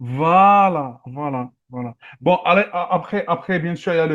Voilà, voilà, voilà. Bon, allez, a- après, après, bien sûr, il y a le